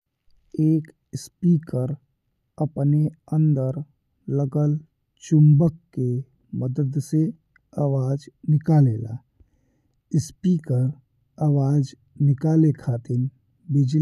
एक स्पीकर अपने अंदर लागल चुम्बक के मदद से आवाज निकालेला, स्पीकर आवाज निकाले खातिर बिजली